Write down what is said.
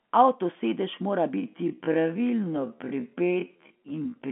Avtosedež mora biti pravilno pripet in